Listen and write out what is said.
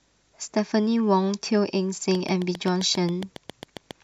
Stephanie Wong Teo Eng Seng and Bjorn Shen